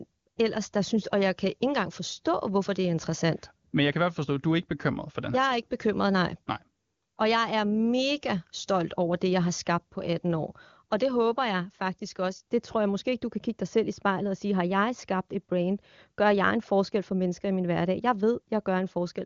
ellers der synes, og jeg kan ikke engang forstå, hvorfor det er interessant. Men jeg kan i hvert fald forstå, at du er ikke bekymret for den Jeg er ikke bekymret, nej. Nej. Og jeg er mega stolt over det, jeg har skabt på 18 år. Og det håber jeg faktisk også. Det tror jeg måske ikke, du kan kigge dig selv i spejlet og sige, har jeg skabt et brand? Gør jeg en forskel for mennesker i min hverdag? Jeg ved, jeg gør en forskel